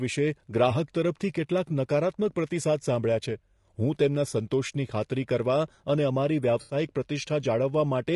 વિશે ગ્રાહક તરફથી કેટલાક નકારાત્મક પ્રતિસાદ સાંભળ્યા છે. હું તેમના સંતોષની ખાતરી કરવા અને અમારી વ્યાવસાયિક પ્રતિષ્ઠા જાળવવા માટે